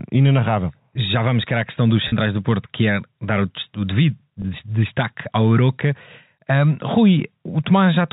inenarrável. Já vamos era a questão dos centrais do Porto, que é dar o devido destaque ao Oroca. Um, Rui, o Tomás já